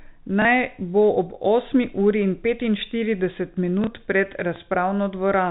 naj bo ob osmi uri in petinštirideset minut pred razpravno dvorano.